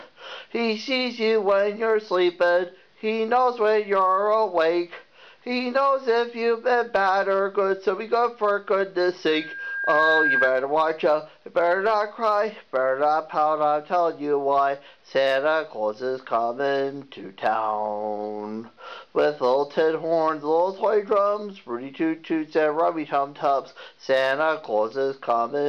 He sees you when you're sleeping. He knows when you're awake. He knows if you've been bad or good, so we go for goodness sake. Oh, you better watch out, you better not cry, better not pout, I'm telling you why. Santa Claus is coming to town. With little tin horns, little toy drums, pretty Toot Toots and Rummy Tum Tums. Santa Claus is coming